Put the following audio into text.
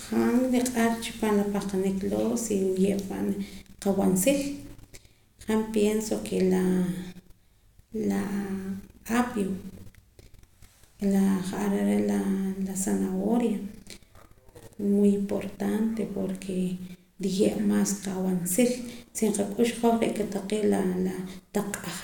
Han niq'ar chi paam la pahqanik loo' si nriye' pa'na qawaansil han pienso ke la la apio ja'ar are' la zanahoria muy importante porke nriye' maas qawaansil sii nqak'ux hoj re' aka taqee' la la q'ajas